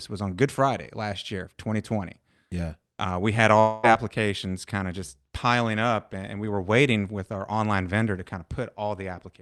was on Good Friday last year, 2020. Yeah. Uh, we had all applications kind of just piling up, and we were waiting with our online vendor to kind of put all the applications